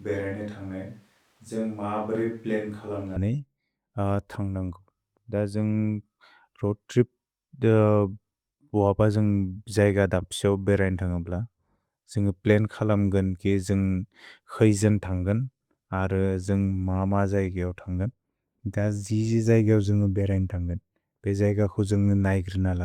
बेरैने थन्ग् ने, द्जुन्ग् मब्रे प्लेन् खलम् नने थन्ग् नन्गु। द द्जुन्ग् रोत् त्रिप् द्ज वब द्जुन्ग् जय्ग दप्स्यौ बेरैने थन्गप्ल। द्जुन्ग् प्लेन् खलम् गेन् कि द्जुन्ग् खैजेन् थन्गन्, अर् द्जुन्ग् मम जय्गेउ थन्गन्, द जिजिजय्गेउ द्जुन्ग् बेरैने थन्गन्। भे जय्ग खु द्जुन्ग् नय्ग्रिन